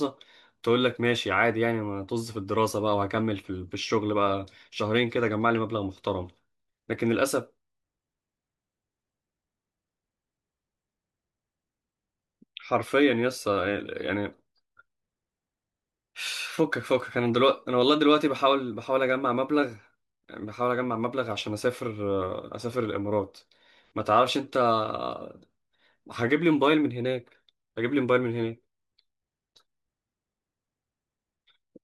تقول لك ماشي عادي يعني انا طز في الدراسة بقى وهكمل في ال- في الشغل بقى شهرين كده جمع لي مبلغ محترم لكن للأسف حرفيا يا اسطى يعني فكك فكك انا دلوقتي انا والله دلوقتي بحاول بحاول اجمع مبلغ بحاول اجمع مبلغ عشان اسافر اسافر الامارات ما تعرفش انت هجيب لي موبايل من هناك هجيب لي موبايل من هناك